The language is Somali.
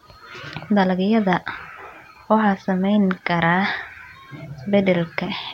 Dalagyada waxaa saameyn kara isbeddelka